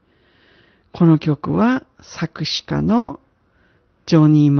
この曲は作詞家のジョニー・